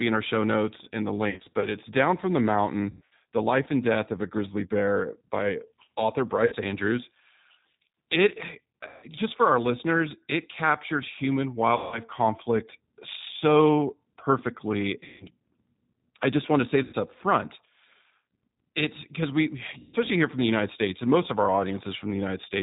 be in our show notes in the links, but it's Down from the Mountain: The Life and Death of a Grizzly Bear by author Bryce Andrews. It just for our listeners, it captures human wildlife conflict so perfectly I just want to say up front. It's because we, you especially here from the United States, and most of our audience is from the United States,